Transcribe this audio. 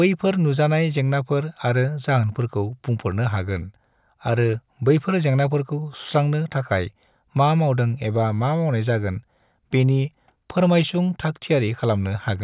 बैफोर नुजानाय जेंनाफोर आरो जाहोनफोरखौ बुंफोरनो हागोन आरो बैफोर जेंनाफोरखौ सुस्रांनो थाखाय मा मावदों एबा मा मावनाय जागोन बेनि फोर्मायसुं थाग थियारि खालामनो